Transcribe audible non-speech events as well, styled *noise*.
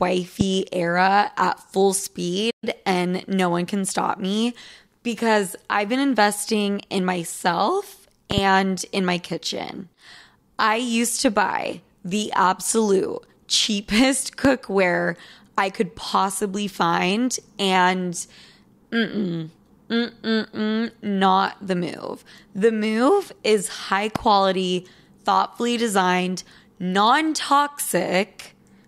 wifey era at full speed, and no one can stop me because I've been investing in myself and in my kitchen. I used to buy the absolute cheapest *laughs* cookware I could possibly find, and mm-mm, mm-mm, not the move. The move is high quality thoughtfully designed, non toxic,